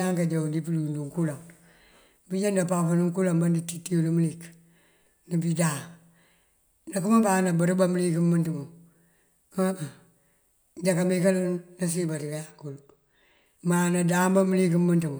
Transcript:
kajo wul dí pulund unkulaŋ. Bujá ndapáfan nul ukulaŋ ndabunţúţí yul ná mëlik ná bídáan. Ndakëman bá anabër bá mëlik bëmënţ bun á njá këmee kaloŋ nasiyën baţí yank wul. Má nadáan bá mëlik bëmënţ mun